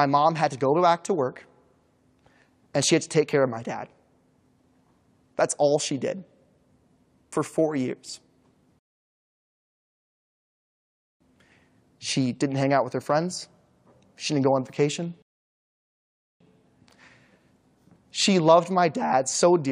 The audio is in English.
mom had to go back to work and she had to take care of my dad. That's all she did for four years. She didn't hang out with her friends, she didn't go on vacation. She loved my dad so